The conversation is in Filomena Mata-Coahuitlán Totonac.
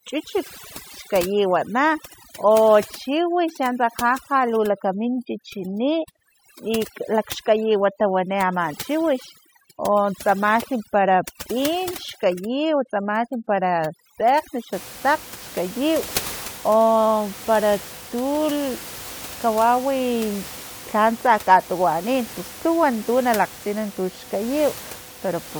chuchut xkayiwana o chiwix antsa ja ja lu lakamin chichini i lakxkayiwa tawani ama chiwix, o tsamali para pin xkayiw tsamalhi para sekgni xastakg, xkayiw, o para tu kawawi lhan tsa katuwanin, pus lhuwa tu na lakgtsin tu xkayiw pero pus